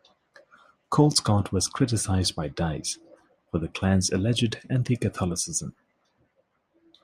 Colescott was criticized by Dies for the Klan's alleged anti-Catholicism.